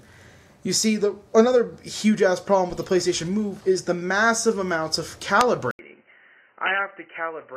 You see, the another huge ass problem with the PlayStation Move is the massive amounts of calibrating. I have to calibrate